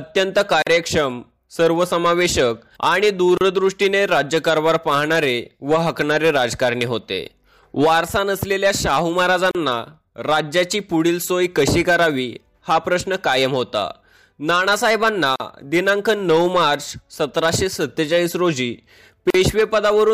अत्यंत कार्यक्षम सर्वसमावेशक आणि दूरदृष्टीने राज्यकारभार पाहणारे व हकणारे राजकारणी होते वारसा नसलेल्या शाहू महाराजांना राज्याची पुढील सोय कशी करावी हा प्रश्न कायम होता नानासाहेबांना दिनांक नऊ मार्च सतराशे सत्तेचाळीस रोजी पेशवेपदावरून